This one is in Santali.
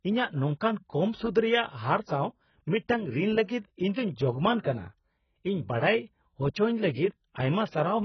ᱤᱧᱟᱜ ᱱᱚᱝᱠᱟᱱ ᱠᱚᱢ ᱥᱩᱫ ᱨᱮᱭᱟᱜ ᱦᱟᱨ ᱥᱟᱣ ᱢᱤᱫᱴᱟᱝ ᱨᱤᱱ ᱞᱟᱹᱜᱤᱫ ᱤᱧ ᱫᱚᱧ ᱡᱳᱜ ᱢᱟᱱ ᱠᱟᱱᱟ ᱾ ᱤᱧ ᱵᱟᱰᱟᱭ ᱚᱪᱚᱭᱤᱧ ᱞᱟᱹᱜᱤᱫ ᱟᱭᱢᱟ ᱥᱟᱨᱦᱟᱣ,